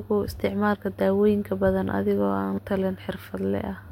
fogow isticmaalka dawooyin badan adiga oo aan talin xirfadle ah.